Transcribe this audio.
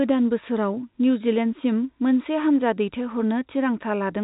गोदान बोसोराव निउजिलेन्डसिम मोनसे हानजा दैथायहरनो थिरांथा लादोंमोन।